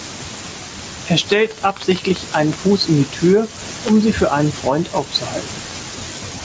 Er stellt absichtlich einen Fuß in die Tür, um sie für einen Freund aufzuhalten.